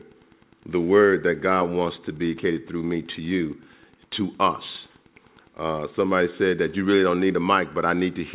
the word that God wants to be communicated through me to you, to us. Uh, somebody said that you really don't need a mic, but I need to hear